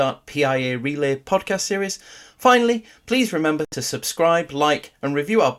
PIA Relay podcast series. Finally, please remember to subscribe, like, and review our